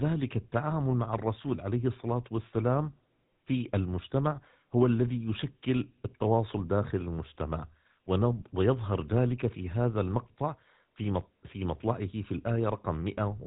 وكذلك التعامل مع الرسول عليه الصلاة والسلام في المجتمع هو الذي يشكل التواصل داخل المجتمع ويظهر ذلك في هذا المقطع في في مطلعه في الآية رقم